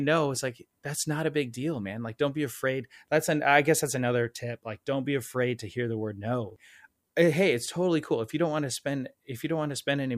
no it's like that's not a big deal man like don't be afraid that's an i guess that's another tip like don't be afraid to hear the word no uh, hey it's totally cool if you don't want to spend if you don't want to spend any